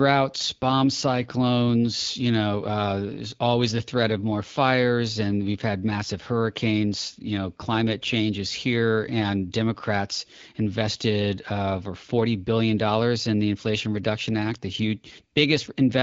droughts, bomb cyclones, you know, uh, there's always the threat of more fires, and we've had massive hurricanes. You know, climate change is here, and Democrats invested uh, over $40 billion in the Inflation Reduction Act, the huge, biggest